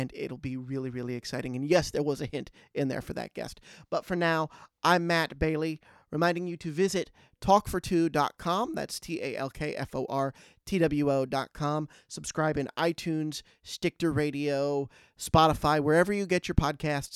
and it'll be really, really exciting. And yes, there was a hint in there for that guest. But for now, I'm Matt Bailey, reminding you to visit talkfor2.com. That's T A L K F O R T W O.com. Subscribe in iTunes, Stitcher Radio, Spotify, wherever you get your podcasts.